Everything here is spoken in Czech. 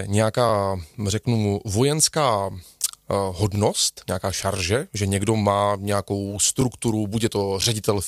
nějaká, řeknu, vojenská Eh, hodnost, nějaká šarže, že někdo má nějakou strukturu, buď je to ředitel